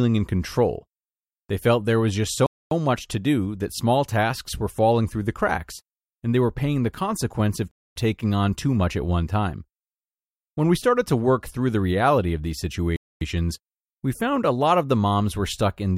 in control. They felt there was just so much to do that small tasks were falling through the cracks, and they were paying the consequence of taking on too much at one time. When we started to work through the reality of these situations, we found a lot of the moms were stuck in